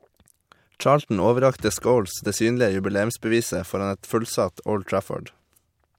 Charlton overrakte Scholes det synlige jubileumsbeviset foran et fullsatt Old Trafford.